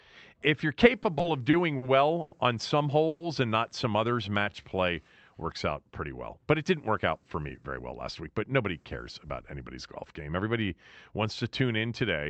if you're capable of doing well on some holes and not some others. Match play works out pretty well. But it didn't work out for me very well last week. But nobody cares about anybody's golf game. Everybody wants to tune in today,